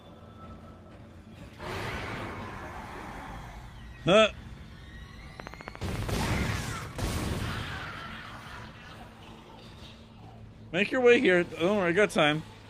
Huh. Make your way here. Don't worry, I got time.